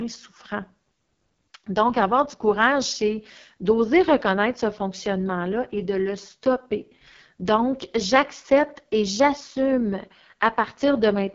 souffrant. Donc, avoir du courage, c'est d'oser reconnaître ce fonctionnement-là et de le stopper. Donc, j'accepte et j'assume à partir de maintenant